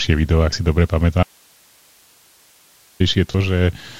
video, ak si dobre pamätám, výhodnejšie to, že